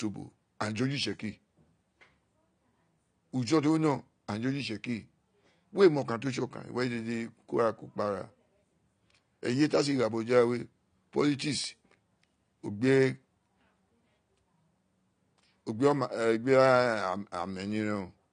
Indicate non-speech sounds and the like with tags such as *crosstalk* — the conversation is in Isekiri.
usobo aghaan jo ju itsekiri *noise* ujo ti o wino aghaan jo ju itsekiri we ma okan ti otse akan were iveye dede ko ara ko kpa ara eyi ti aa sin gha boja lue politice owun bi ame hi owun reen oo